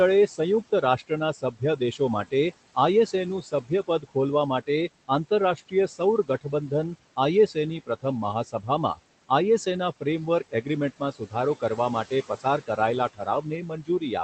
સંયુક્ત રાષ્ટ્રના સભ્ય દેશો માટે આઈએસએનું સભ્યપદ ખોલવા માટે આંતરરાષ્ટ્રીય સૌર ગઠબંધન આઈએસએની પ્રથમ મહાસભામાં આઈએસએના ફ્રેમવર્ક એગ્રીમેન્ટમાં સુધારો કરવા માટે પસાર કરાયેલા ઠરાવને મંજૂરી આપી.